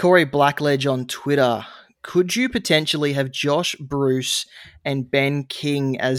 Corey Blackledge on Twitter. Could you potentially have Josh Bruce and Ben King as